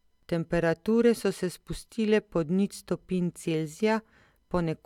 Temperature so se spustile pod nič stopinj Celzija,